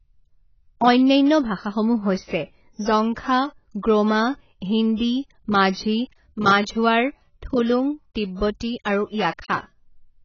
অন্যান্য ভাষাসমূহ হৈছে জঙ্খা, গ্ৰোমা, হিন্দী, মাঝি, মাঝৱাৰ, থুলুঙ, তিব্বতী আৰু য়াখা।